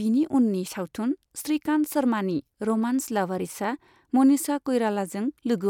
बिनि उननि सावथुन श्रीकान्त शर्मानि र'मान्स, लावारिसआव मनीषा कइरालाजों